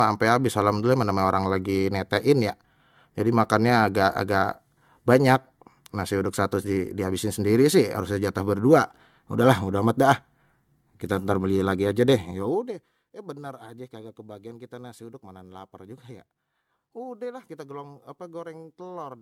sampai habis, alhamdulillah mana orang lagi netein ya jadi makannya agak agak banyak nasi uduk satu di dihabisnya sendiri sih, harus jatah berdua udahlah bodo amat dah kita ntar beli lagi aja deh, ya udeh eh benar aje kagak kebagian kita nasi uduk mana lapar juga, ya udehlah kita gelong apa goreng telor